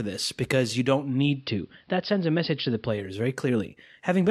this because you don't need to. That sends a message to the players very clearly. Having been